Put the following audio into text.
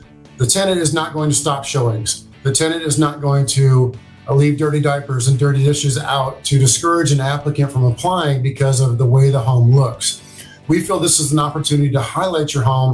the tenant is not going to stop showings. The tenant is not going to leave dirty diapers and dirty dishes out to discourage an applicant from applying because of the way the home looks we feel this is an opportunity to highlight your home